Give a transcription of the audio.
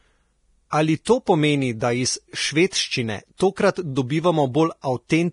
Ali to pomeni, da iz švedščine tokrat dobivamo bolj